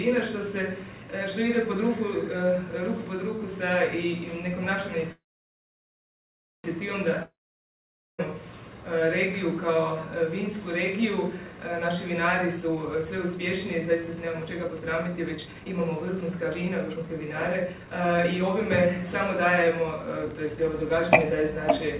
vina, što se što ide ruku, pod ruku sa i nekom našom inicijativom da, E, regiju kao e, vinsku regiju. E, naši vinari su sve uspješniji, zaista se nemamo čega posramiti, već imamo vrhunska vina, vrhunske vinare i ovime samo dajemo, to je ovo događanje daje znači